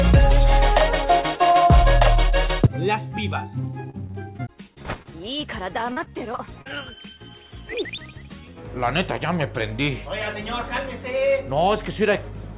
Las pibas. La neta, ya me prendí. Oiga, señor, cálmese. No, es que si era